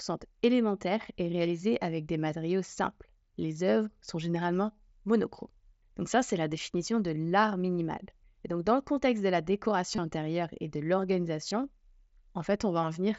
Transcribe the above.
sont élémentaires et réalisées avec des matériaux simples. Les œuvres sont généralement monochromes. Donc ça, c'est la définition de l'art minimal. Et donc dans le contexte de la décoration intérieure et de l'organisation, en fait, on va en venir